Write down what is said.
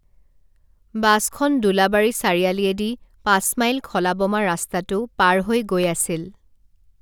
বাছখন দোলাবাৰী চাৰিআলিয়েদি পাচঁমাইল খলা বমা ৰাস্তাটো পাৰ হৈ গৈ আছিল